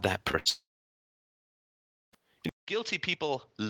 that person. You know, guilty people love,